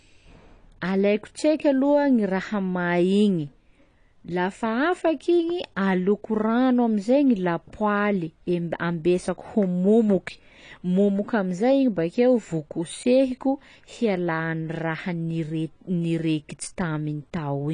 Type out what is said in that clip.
alaiko tseky aloha gny raha may igny, lafa afaka igny aloko rano am'izay ny lapoaly emb- ambesako ho momoky, momoka am'izay iny bakeo vao kosehiko hialan'ny raha nire- nirekitsy taminy tao